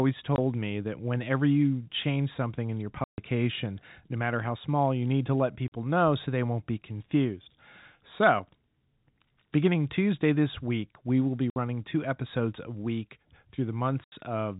always told me that whenever you change something in your publication, no matter how small, you need to let people know so they won't be confused. So, beginning Tuesday this week, we will be running two episodes a week through the months of